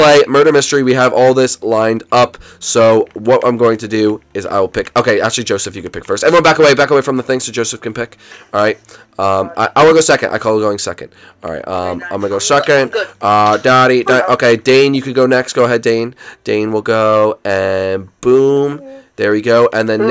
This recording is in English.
play Murder Mystery. We have all this lined up. So what I'm going to do is I will pick. Okay, actually, Joseph, you can pick first. Everyone back away, back away from the thing so Joseph can pick. All right. Um, I, I will go second. I call going second. All right. Um, I'm gonna go second. Uh, Daddy. Da okay, Dane, you could go next. Go ahead, Dane. Dane will go, and boom. There we go. And then